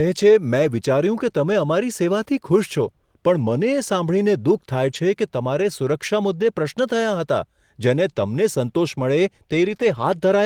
છે, મેં વિચાર્યું કે તમે અમારી સેવાથી ખુશ છો. પણ મને એ સાંભળીને દુઃખ થાય છે કે તમારે સુરક્ષા મુદ્દે પ્રશ્નો થયા હતા જેને તમને સંતોષ મળે તે રીતે હાથ ધરાયા